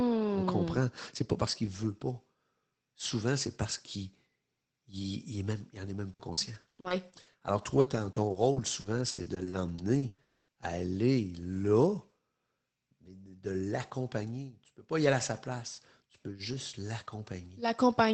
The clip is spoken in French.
On hmm. comprend. C'est pas parce qu'il veut pas. Souvent, c'est parce qu'il il, est même, il en est même pas conscient. Oui. Alors, toi, ton rôle, souvent, c'est de l'emmener à aller là, mais de l'accompagner. Tu ne peux pas y aller à sa place. Tu peux juste l'accompagner. L'accompagner